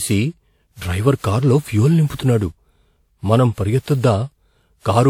Driver కారులో fuel నింపుతున్నాడు. మనం పరుగెత్తొద్దా? కారు